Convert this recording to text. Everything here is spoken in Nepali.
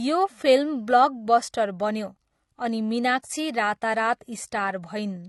यो फिल्म ब्लकबस्टर बन्यो अनि मीनाक्षी रातारात स्टार भइन्।